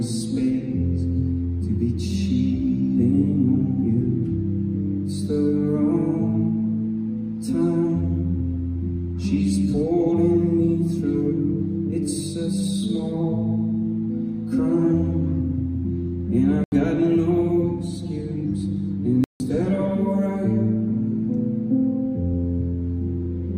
of space To be cheating on you It's the wrong time She's pulling me through It's a small crime And I've got no excuse And of what I.